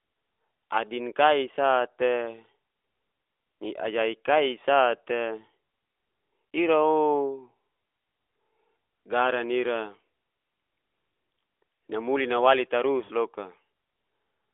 adin kai sa'te, ni aya'i kai sa te ira'o garan ira namuli nawali tarus loka,